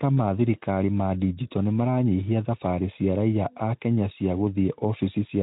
ma thirikari ma ndinjito nĩmaranyihia thabari cia raiya a kenya cia gũthiĩ obici cia